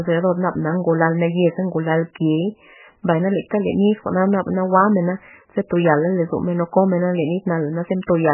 refrigerador naba ngolal nayeza ngolal key mbay le miska jwa'na jwa'men ze toyala lozomen o komen len nit nala na ze ntoyala